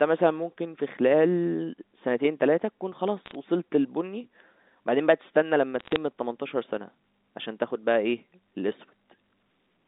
مثلا ممكن في خلال سنتين ثلاثه تكون خلاص وصلت للبني بعدين بقى تستنى لما تتم ال 18 سنه عشان تاخد بقى ايه الاسود